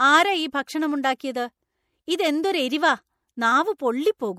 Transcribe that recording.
ആരാ ഈ ഭക്ഷണം ഉണ്ടാക്കിയത്? ഇത് എന്തൊരു എരിവാ , നാവ് പൊള്ളിപ്പോകും